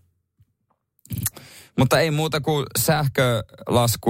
Mutta ei muuta kuin sähkölaskua